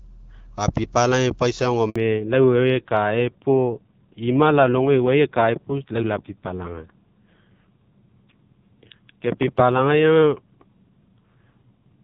fapipalagai paisa gome, iau euai ekae puo, imo lalogo, euai ekae puo, lao lapipalagai, ke pipalagai aga